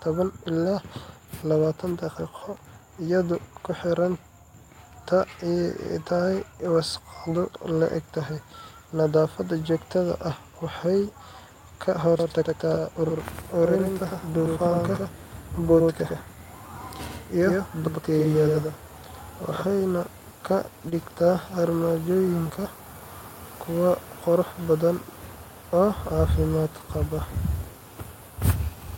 toban ilaa labatan daqiiqo, iyadoo ku xiran inta ay wasakhdu le’eg tahay. Nadaafad joogto ah waxay ka hortagtaa ur urinta dufanka, boodhka, iyo bakteeriyada, waxayna ka dhigtaa armaajooyinka kuwo qurux badan oo caafimaad qaba.